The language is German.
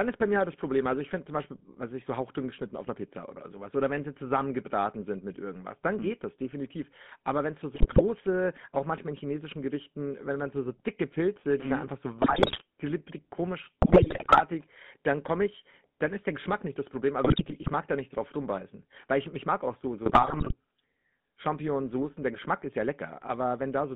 ist bei mir halt das Problem. Also ich finde zum Beispiel, was ich so hauchdünn geschnitten auf einer Pizza oder sowas. Oder wenn sie zusammengebraten sind mit irgendwas, dann mhm. geht das definitiv. Aber wenn es so, so große, auch manchmal in chinesischen Gerichten, wenn man so, so dicke Pilze, die mhm. dann hm. einfach so weich, glibbrig, komisch, gummiartig, dann komme ich, dann ist der Geschmack nicht das Problem. Aber wirklich, die, ich mag da nicht drauf rumbeißen. Weil ich, ich mag auch so, so Rahmen. Soßen, der Geschmack ist ja lecker, aber wenn da so